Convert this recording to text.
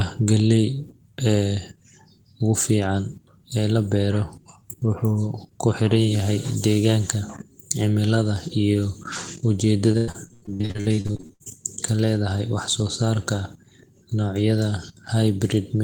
galeyda ugu fiican ee la beero wuxuu ku xiran yahay deegaanka, cimilada, iyo ujeedada beeraleydu ka leedahay wax soo saarka. Noocyada hybrid